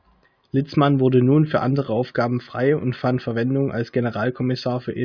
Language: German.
Litzmann wurde nun für andere Aufgaben frei und fand Verwendung als Generalkommissar für